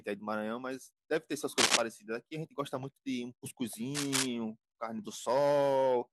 aí do Maranhão, mas deve ter essas coisas parecidas. Aqui a gente gosta muito de um cuscuzinho, carne do sol,